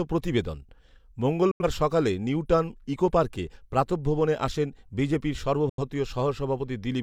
প্রতিবেদন মঙ্গলবার সকালে নিউটাউন ইকোপার্কে প্রাতঃভ্রমণে আসেন বিজেপির সর্বভারতীয় সহ সভাপতি দিলীপ